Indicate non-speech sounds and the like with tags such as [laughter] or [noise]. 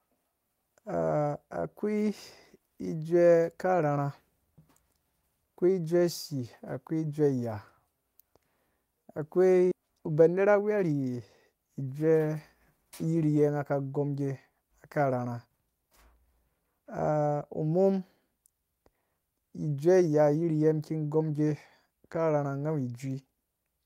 [hesitation] akoi ijue ka rharha akoi ijue si akoi ijue ya akoi ben nara a weyani rhu ijue yiriye ngha ka gom gee ka rharha eh umum ijue ya yiriye muki gomgee ka rharha ngha awu ijui [hesitation]